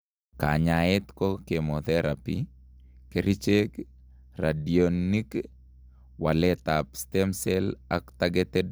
Kanyaet ko chemoterapy, kerichek, radiationik, waleet ab stem cell ak targeted